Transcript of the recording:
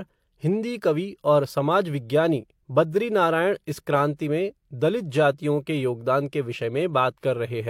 हिन्दी कवि और समाज विज्ञानी, बद्री नारायण, इसी क्रांति में, दलित जातियों के योगदान के विषय में बात कर रहे